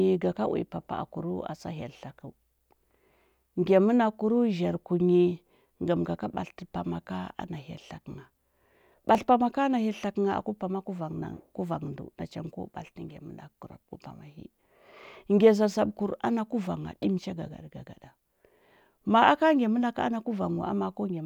nyi, ga ka uya papa akurəu, atsa hyel tlakəu. Ngya mənakəkurəu zharkurnyi ngam ga ka ɓatlətə pama ka ana hyel tlakə ngha. Ɓatlə pama ka ana hyel tlakə ngha aku pama ka ana kuvang na- kuvang ndəu, nacha ko ɓatlətə ngya mənakur ku pama hi. Ngya zazaɓəkur ana kuvangha, ɗimi cha gagaɗə gagaɗa. Ma aka ngya mənakə ana kuvanghə wa, ama ko ngya